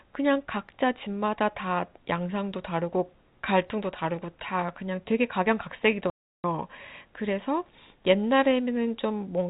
그냥 각자 집마다 다 양상도 다르고 갈등도 다르고 다 그냥 되게 각양각색이더라고요. 그래서 옛날에는 좀